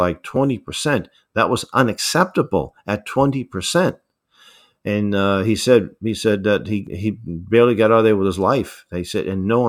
like 20%. That was unacceptable at 20%. And uh, he said he said that he, he barely got out of there with his life. They said in no